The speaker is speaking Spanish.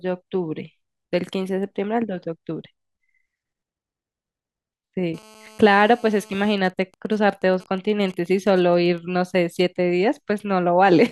de octubre. Del quince de septiembre al 2 de octubre. Sí. Claro, pues es que imagínate cruzarte dos continentes y solo ir, no sé, siete días, pues no lo vale.